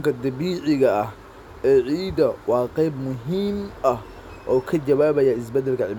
dabiiciga ah ee ciidda waa qayb muhiim ah oo ka jawaabaya isbeddelka